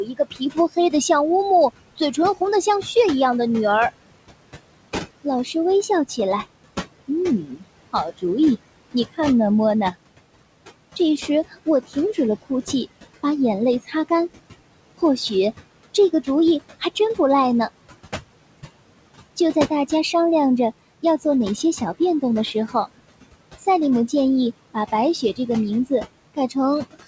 一个皮肤黑的像乌木、嘴唇红的像血一样的女儿。老师微笑起来：“嗯，好主意！你看呢，摸呢。”这时，我停止了哭泣，把眼泪擦干。或许这个主意还真不赖呢。就在大家商量着要做哪些小变动的时候，赛利姆建议把“白雪”这个名字改成“黑什